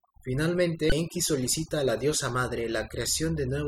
Finalmente Enki solicita a la diosa madre la creación de nuevos